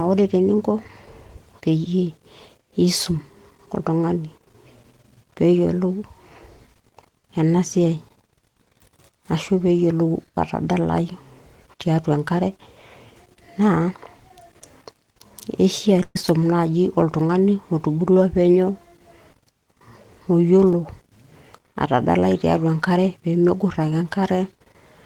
ore taa eninko piisum oltung'ani peyie eyiolou ena siai ashu peeyiolou atadalai tiatua enkare naa keishia niisum naaji oltung'ani otubulua penyo oyiolo atadalai tiatua enkare peyie megorr ake enkare